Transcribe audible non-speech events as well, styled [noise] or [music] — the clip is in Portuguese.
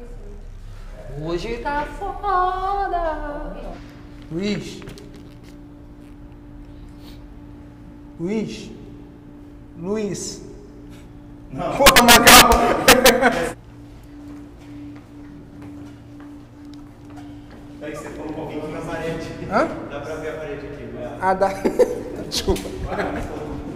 Hoje tá foda. Luiz. Luiz. Luiz. Não. Porra, Magal! que você um pouquinho na parede. Hã? Dá pra ver a parede aqui, né? Ah, dá. [laughs] Desculpa.